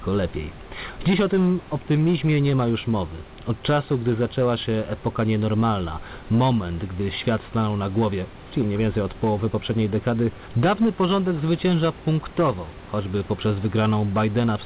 lepiej. Dziś o tym optymizmie nie ma już mowy. Od czasu, gdy zaczęła się epoka nienormalna, moment, gdy świat stanął na głowie, czyli mniej więcej od połowy poprzedniej dekady, dawny porządek zwycięża punktowo, choćby poprzez wygraną Bidena w